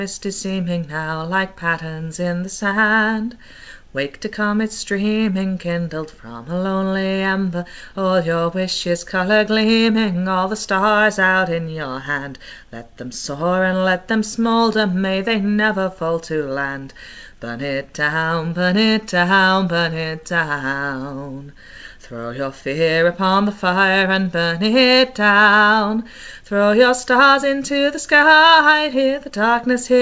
misty seeming now, like patterns in the sand. Wake to its streaming, kindled from a lonely ember, all your wishes colour gleaming, all the stars out in your hand. Let them soar and let them smoulder, may they never fall to land. Burn it down, burn it down, burn it down. Throw your fear upon the fire and burn it down. Throw your stars into the sky, hear the darkness, hear